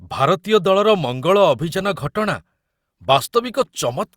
ଭାରତୀୟ ଦଳର ମଙ୍ଗଳ ଅଭିଯାନ ଘଟଣା ବାସ୍ତବିକ ଚମତ୍କାର